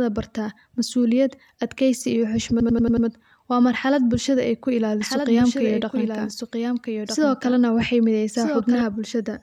baarta masu'uliyaad, adkeysi iyo xushmaad. waa marxaalad bulshaada eey kuu ilaaliso qiyaamka iyo dhaaqanka siido kaale naa waxey mideysa xubnaaha bulshaada.